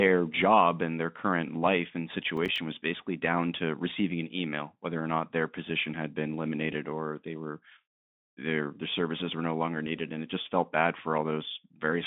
their job and their current life and situation was basically down to receiving an email, whether or not their position had been eliminated or they were their their services were no longer needed and it just felt bad for all those various